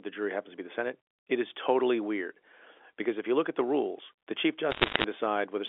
The jury happens to be the Senate. It is totally weird because if you look at the rules, the Chief Justice can decide whether